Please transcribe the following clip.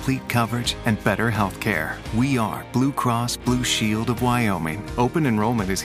complete coverage, and better health care. We are Blue Cross Blue Shield of Wyoming. Open enrollment is